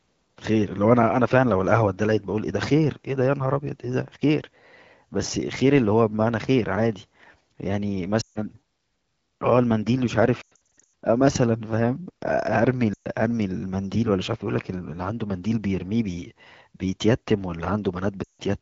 خير لو انا انا فعلا لو القهوه اتدلقت بقول ايه ده خير ايه ده يا نهار ابيض ايه ده خير بس خير اللي هو بمعنى خير عادي يعني مثلا اه المنديل مش عارف آه مثلا فاهم آه ارمي ال- ارمي المنديل ولا مش عارف يقولك ال- اللي عنده منديل بيرميه بي بيتيتم ولا عنده بنات بتتيتم